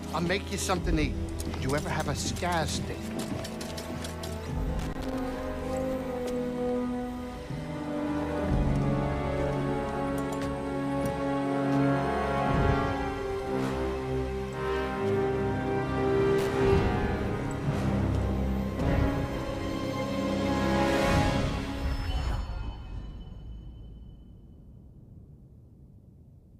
I'll make you something to eat. Did you ever have a scaz steak?